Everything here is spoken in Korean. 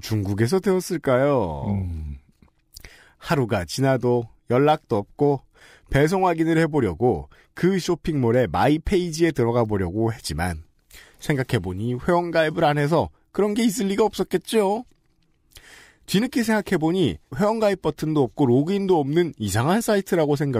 중국에서 되었을까요? 음. 하루가 지나도 연락도 없고 배송 확인을 해보려고 그 쇼핑몰의 마이 페이지에 들어가 보려고 했지만 생각해보니 회원가입을 안 해서 그런 게 있을 리가 없었겠죠. 뒤늦게 생각해보니 회원가입 버튼도 없고 로그인도 없는 이상한 사이트라고 생각을